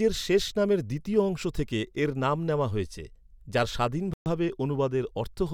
শেষ নামের দ্বিতীয় অংশ থেকে এর নাম নেওয়া হয়েছে, যার স্বাধীনভাবে অনুবাদের অর্থ